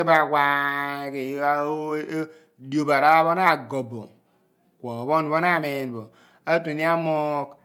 bo awaghi dioph araar pho na g agohboh kuo phon pho na amiin bo atue ni amogh